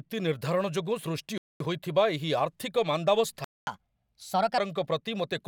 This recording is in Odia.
ନୀତି ନିର୍ଦ୍ଧାରଣ ଯୋଗୁଁ ସୃଷ୍ଟି ହୋଇଥିବା ଏହି ଆର୍ଥିକ ମାନ୍ଦାବସ୍ଥା ସରକାରଙ୍କ ପ୍ରତି ମୋତେ